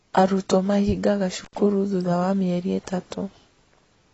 Arutwo mahingaga cukuru thutha wa mĩeri itatũ